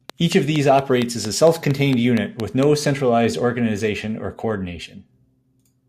Each of these operates as a self-contained unit, with no centralized organization or coordination.